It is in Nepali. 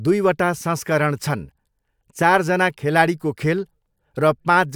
दुईवटा संस्करण छन्, चारजना खेलाडीको खेल र पाँचजना